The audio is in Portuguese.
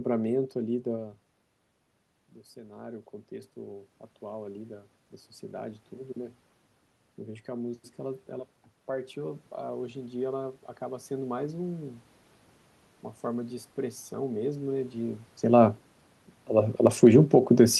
desdobramento ali da, do cenário, o contexto atual ali da, da sociedade, e tudo, né? Eu vejo que a música, ela, ela partiu, ah, hoje em dia, ela acaba sendo mais um uma forma de expressão mesmo, né? De, sei lá, ela, ela fugiu um pouco